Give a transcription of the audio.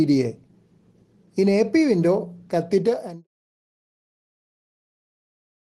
PDA. In AP window, catheter enters ascending aorta to the right of MPA